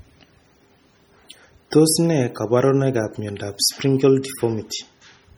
Tos ne kaborunoikab miondop Sprengel deformity?